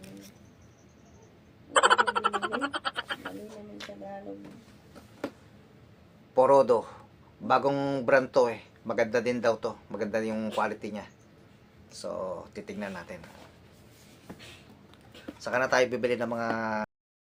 naman. Mali naman Tagalog. Porodo. Bagong brand to eh. Maganda din daw to. Maganda yung quality niya. So, titignan natin. Saka na tayo bibili ng mga